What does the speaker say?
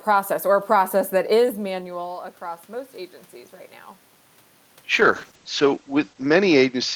process or a process that is manual across most agencies right now? Sure. So, with many agencies